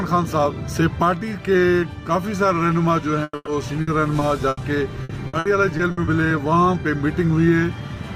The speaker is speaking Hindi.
खान साहब से पार्टी के काफ़ी सारे रहनुमा जो हैं वो सीनियर रहनुमा जाके अडियाला जेल में मिले वहाँ पे मीटिंग हुई है